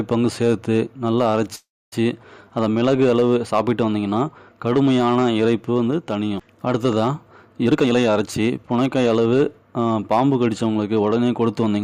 பங்கு சேர்த்து நல்லா அரைச்சி அதை மிளகு அளவு சாப்பிட்டு வந்தீங்கன்னா கடுமையான இறைப்பு வந்து தனியும் அடுத்ததாக எருக்க இலையை அரைச்சி புனைக்காய் அளவு பாம்பு கடித்தவங்களுக்கு உடனே கொடுத்து